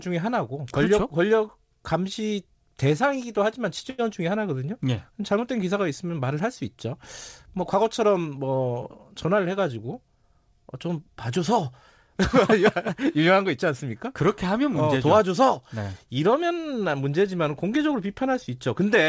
중에 하나고 그렇죠? 권력 그렇죠? 권력 감시 대상이기도 하지만 취재원 중에 하나거든요. 예. 잘못된 기사가 있으면 말을 할 수 있죠. 뭐 과거처럼 뭐 전화를 해가지고 어, 좀 봐줘서 유명한 거 있지 않습니까? 그렇게 하면 어, 문제죠. 어, 도와줘서 네. 이러면 문제지만 공개적으로 비판할 수 있죠. 근데